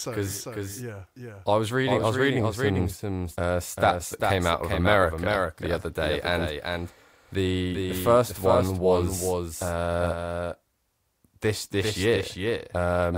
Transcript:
So yeah, I was reading. I was reading some uh, stats that came out of America the other day, and the the first one was uh, this this year,